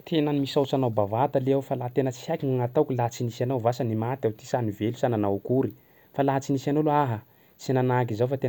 Tena misaotsy anao bavata lihy aho fa la tena tsy haiko gn'ataoko laha tsy nisy anao vasa nimaty aho ty sa nivelo sa nanao akory! Fa laha tsy nisy anao aloha aha! Tsy nanahak'izao fa tena